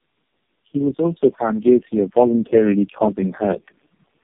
he was also found guilty of voluntarily causing hurt